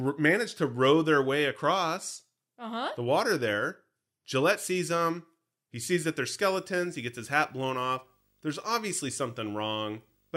r- managed to row their way across uh-huh. the water there. Gillette sees them. He sees that they're skeletons. He gets his hat blown off. There's obviously something wrong. But